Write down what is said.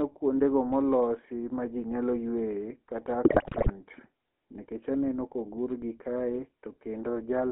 kuondego molosi ma ji nyalo yueye kata kaka tent nikech aneno kogurgi kae to kendo jalno